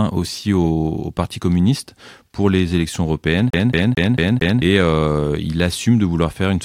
aussi au, Parti communiste pour les élections européennes et il assume de vouloir faire une